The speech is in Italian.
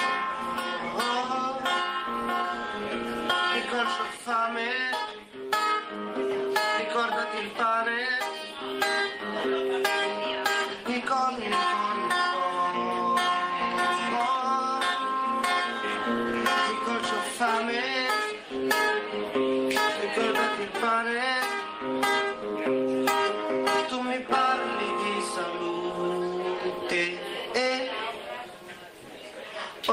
fame Ricordati il pane Nicole, Nicole Nicole c'ho fame Ricordati il pane Tu mi parli di salute E